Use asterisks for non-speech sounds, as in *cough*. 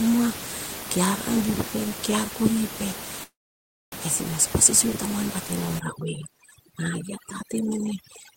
tamamah, kear abuh peh, kear kori peh, esi mas vasisio tamoan bat inom ra'oer. *hesitation* i a tate boneh. Ve eoto iu oah no si,